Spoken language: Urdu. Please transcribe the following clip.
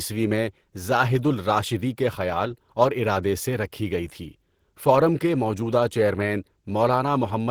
عیسوی میں زاہد الراشدی کے خیال اور ارادہ سے رکھی گئی تھی۔ فورم کے موجودہ چیئرمین مولانا محمد